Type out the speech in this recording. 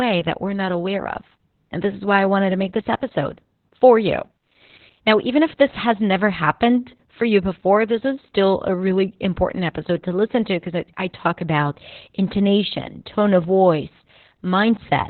way that we're not aware of. And this is why I wanted to make this episode for you. Now, even if this has never happened for you before, this is still a really important episode to listen to because I, talk about intonation, tone of voice, mindset,